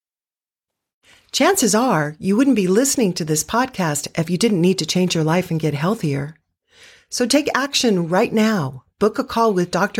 Chances are you wouldn't be listening to this podcast if you didn't need to change your life and get healthier. So take action right now. Book a call with Dr.